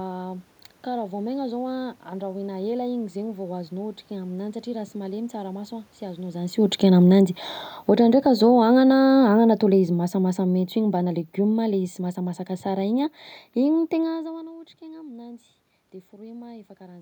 karaha vaomaina zao an, andrahoina ela iny zegny vao azonao otrikaina aminanjy satria raha tsy malemy tsaramaso an, tsy azonao zany sy otrikaina aminany de anana ndreka anana anana le izy masamasa maitso iny mbana legioma le izy tsy masamasaka tsara iny, iny no tegna azahoana otrikaina aminanjy de fruit ma efa karanzany